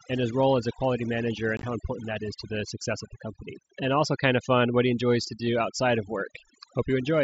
and his role as a quality manager and how important that is to the success of the company. And also, kind of fun what he enjoys to do outside of work. Hope you enjoy.